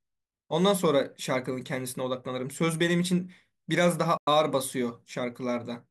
Ondan sonra şarkının kendisine odaklanırım. Söz benim için biraz daha ağır basıyor şarkılarda.